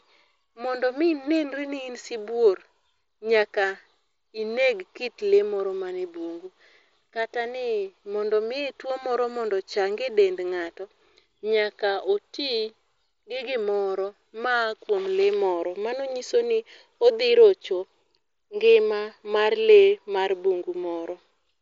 mondo imi inenri ni in sibuor, nyaka ineg kit le moro mani e bungu. Kata ni mondo omi two moro ochang e dend ngáto, nyaka oti gi gimoro maa kuom le moro. Mano nyiso ni, odhi rocho ngima mar le mar bungu moro.